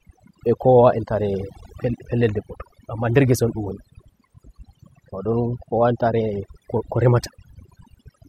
mbekowa entare pellel ndeppotoamma